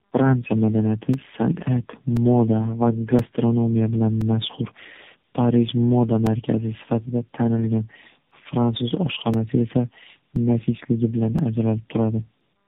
Fransiya madaniyati san'at, moda va gastranomiya bilan mashxur parij moda markazi sifatida tanilgan fransuz oshxonasi esa nafisligi bilan ajralib turadi.